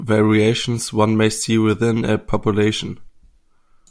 variation one may see within a population.